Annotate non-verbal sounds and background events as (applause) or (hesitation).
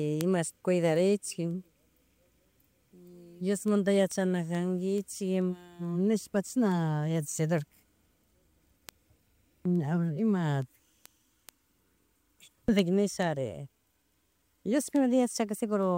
cuy (hesitation) cuidarichik, (noise) diosmanta yachanakanguichik ima, neshpa chashna yachachidurka. (noise) Imatik (unintelligible) imatik neshari. Dios (unintelligible) seguro